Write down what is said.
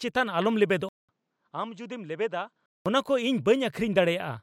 ᱪᱮᱛᱟᱱ ᱟᱞᱚᱢ ᱞᱮᱵᱮᱫᱚᱜᱼᱟ ! ᱟᱢ ᱡᱩᱫᱤᱢ ᱞᱮᱵᱮᱫᱟ ᱚᱱᱟᱠᱚ ᱤᱧ ᱵᱟᱹᱧ ᱟᱹᱠᱷᱨᱤᱧ ᱫᱟᱲᱮᱭᱟᱜᱼᱟ !